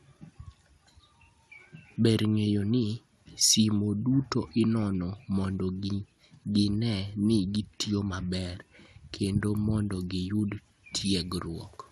Ber ng'eyo ni, simo duto inono mondo gine ni gitiyo maber kendo mondo giyud tiegruok".